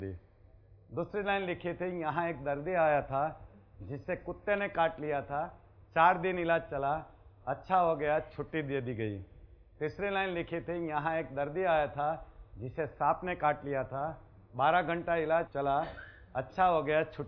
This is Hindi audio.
दी दूसरी लाइन लिखी थी यहाँ एक दर्दी आया था जिसे कुत्ते ने काट लिया था चार दिन इलाज चला अच्छा हो गया छुट्टी दे दी गई तीसरी लाइन लिखी थी यहाँ एक दर्दी आया था जिसे सांप ने काट लिया था बारह घंटा इलाज चला अच्छा हो गया छुट्टी